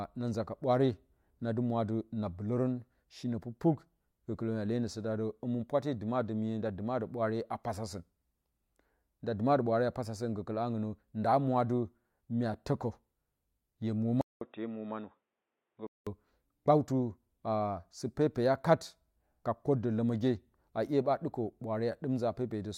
na nza ka ɓwaare ndɨ mwa dɨ na bulərən shi nə puk puk gəkɨlə na lenə nə satati pwa həmɨnpwate dumadə miyə nda ndumadə ɓwaare a pasasən nda dɨmadə bwaare a pasasən gəkɨlə anungnə nda mwaadɨ mya təkə hye mwo manə te mwo manə gəkilə kpautɨ asɨ pepeya kat ka koɗə ləməge aiye ɓa ɗɨkə ɓwaare a dɨm za pepetə